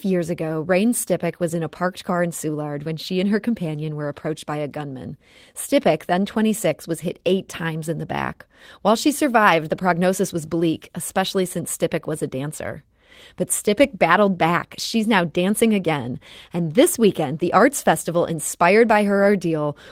years ago, Rain Stippec was in a parked car in Soulard when she and her companion were approached by a gunman. Stippec, then 26, was hit eight times in the back. While she survived, the prognosis was bleak, especially since Stippec was a dancer. But Stippec battled back. She's now dancing again. And this weekend, the Arts Festival, inspired by her ordeal,